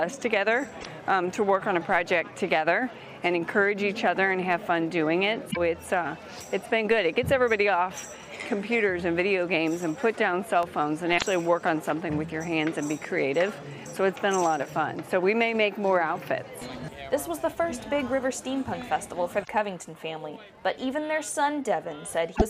us together um, to work on a project together and encourage each other and have fun doing it. it's, uh, it's been good. It gets everybody off computers and video games and put down cell phones and actually work on something with your hands and be creative. So it's been a lot of fun. So we may make more outfits. This was the first Big River Steampunk Festival for Covington family, but even their son Devin said was